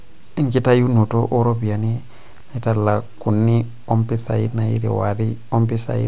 enkitayunoto ooropiyiani naaitalakuni oompisai nairiwari o mpisai